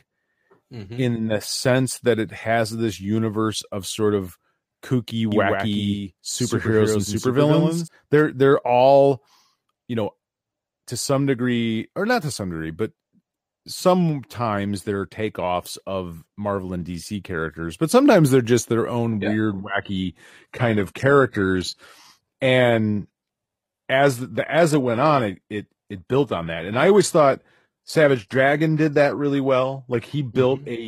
mm-hmm. in the sense that it has this universe of sort of kooky, wacky superheroes and supervillains. They're they're all, you know, to some degree, or not to some degree, but sometimes they're takeoffs of Marvel and DC characters, but sometimes they're just their own yeah. weird, wacky kind of characters. And as the as it went on, it it it built on that. And I always thought Savage Dragon did that really well. Like he built mm-hmm. a